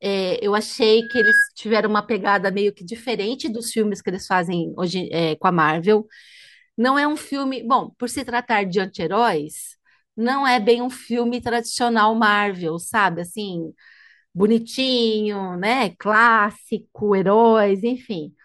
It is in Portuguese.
É, eu achei que eles tiveram uma pegada meio que diferente dos filmes que eles fazem hoje, é, com a Marvel. Não é um filme. Bom, por se tratar de anti-heróis, não é bem um filme tradicional Marvel, sabe? Assim, bonitinho, né? Clássico, heróis, enfim.